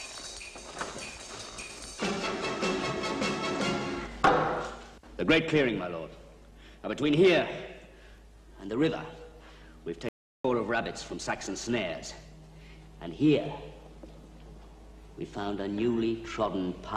The great clearing, my lord. Now between here and the river, we've taken score of rabbits from Saxon snares. And here, we found a newly trodden